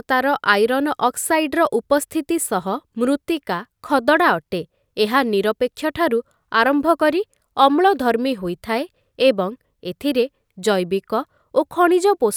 iron ଅକ୍ସାଇଡ଼୍‌ର ଉପସ୍ଥିତି ସହ ମୃତ୍ତିକା ଖଦଡ଼ା ଅଟେ ଏହା ନିରପେକ୍ଷ ଠାରୁ ଆରମ୍ଭ କରି ଅମ୍ଲଧର୍ମୀ ହୋଇଥାଏ ଏବଂ ଏଥିରେ ଜୈବିକ ଓ ଖଣିଜ